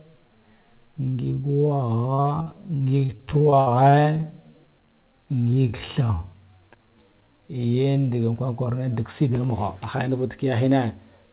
ngig wakha ngig tuwakhe ngig thau, yandigi kunkurune ndag siggan mukha hayan dik kuwa enna